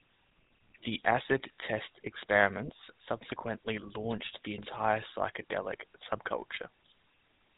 The Acid Test experiments subsequently launched the entire psychedelic subculture.